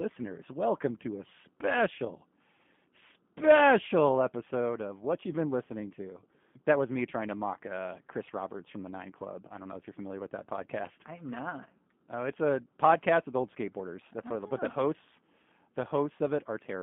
listeners. Welcome to a special, special episode of What You've Been Listening to. That was me trying to mock uh, Chris Roberts from the Nine Club. I don't know if you're familiar with that podcast. I'm not. Oh, it's a podcast with old skateboarders. That's what. Oh. I, but the ah. hosts, the hosts of it are terrible.